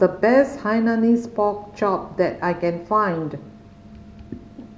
the best Hainanese Pork Chop that I can find